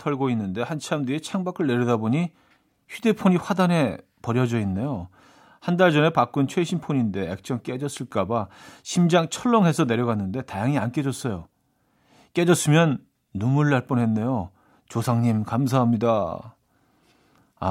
털고 있는데 한참 뒤에 창밖을 내려다보니 휴대폰이 화단에 버려져 있네요. 한 달 전에 바꾼 최신 폰인데 액정 깨졌을까봐 심장 철렁해서 내려갔는데 다행히 안 깨졌어요. 깨졌으면 눈물 날 뻔했네요. 조상님 감사합니다.